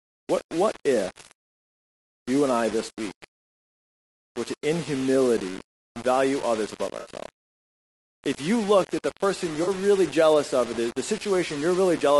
What, what if you and I this week were to, in humility, value others above ourselves. If you looked at the person you're really jealous of, the, the situation you're really jealous